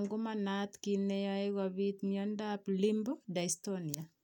ko manaat kiit neyoe kobit miondop limb dystonia